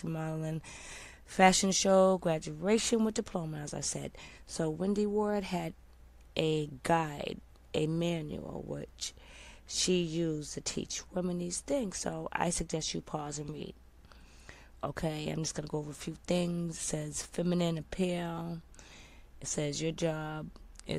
modeling, fashion show, graduation with diploma, as I said. So Wendy Ward had a guide, a manual, which she used to teach women these things. So I suggest you pause and read. Okay, I'm just going to go over a few things. It says feminine appeal. It says your job is